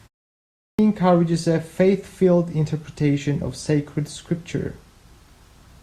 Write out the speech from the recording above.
He encourages a "faith-filled interpretation of Sacred Scripture".